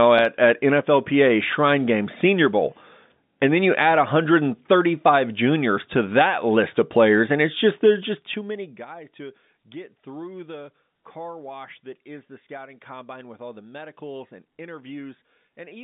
know, at, at NFLPA, Shrine Game, Senior Bowl. And then you add 135 juniors to that list of players. And it's just, there's just too many guys to get through the car wash that is the scouting combine with all the medicals and interviews. And even